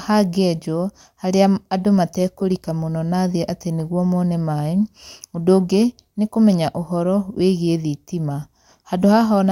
hangĩenjwo harĩa andũ matekũrika mũno na thĩ, atĩ nĩguo mone maĩ. Ũndũ ũngĩ, nĩ kũmenya ũhoro wĩgiĩ thitima. Handũ haha ona